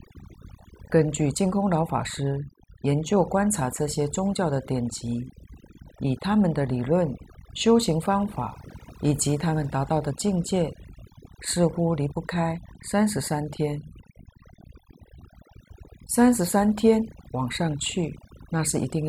根据净空老法师研究观察这些宗教的典籍。以他们的理论、修行方法以及他们达到的境界，似乎离不开三十三天。三十三天往上去，那是一定